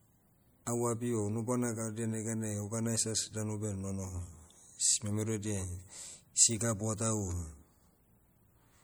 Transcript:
au abi o unubana gaudia neganai organisers danu beh nonoho. S- memero edia, siga buatau o,